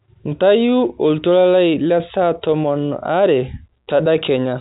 ntayu oltuala lai lesaa tomon aare tedekenya